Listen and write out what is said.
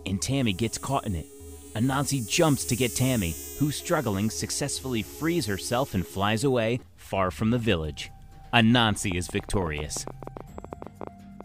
and Tammy gets caught in it. Anansi jumps to get Tammy, who, struggling, successfully frees herself and flies away, far from the village. Anansi is victorious.